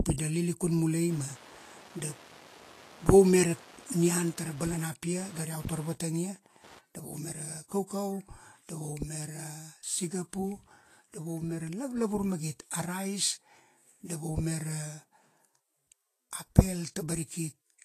upi da lilikun mulai ma da vaume ra nian tara balana pia dari ra iau tar vatangia, da vaume ra kaukau, da vaume ra sigapu, da vaume ra lavlavur magit. A rice, da vaume ra, a pel tabarikik